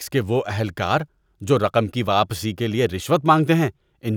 کے وہ اہلکار جو رقم کی واپسی کے لیے رشوت مانگتے ہیں